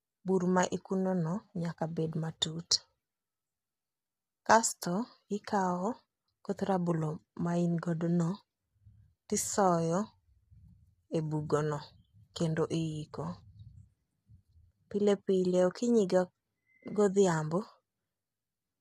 bur ma ikuno no nyaka bet matut. Kasto ikawo koth rabolo ma in godo no tisoyo e bugo no kendo iiko. Pile pile okinyi ga odhiambo